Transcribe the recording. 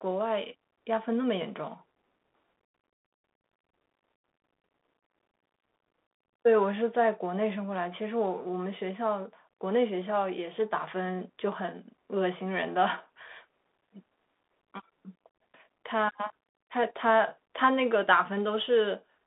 国外压分那么严重。对，我是在国内升过来，其实我我们学校国内学校也是打分就很恶心人的。他他他他那个打分都是